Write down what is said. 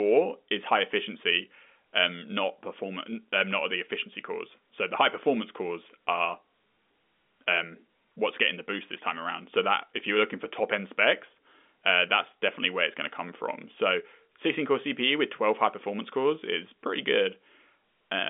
four is high efficiency, um, not performance, um, not the efficiency cores. So the high performance cores are um, what's getting the boost this time around. So that if you're looking for top end specs, uh, that's definitely where it's going to come from. So 16 core CPU with 12 high performance cores is pretty good.